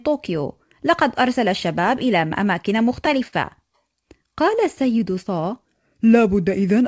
طوكيو لقد أرسل الشباب إلى أماكن مختلفة قال السيد صا لا بد إذن